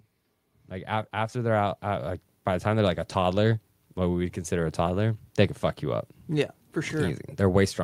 Like af- after they're out, out, like by the time they're like a toddler, what we would consider a toddler, they could fuck you up. Yeah, for sure. Easy. They're way stronger